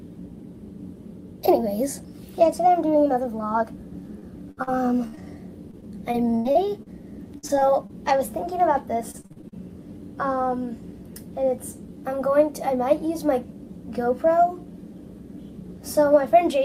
Anyways, yeah, today I'm doing another vlog. Um, I may, so I was thinking about this. Um, and it's I'm going to I might use my GoPro. So my friend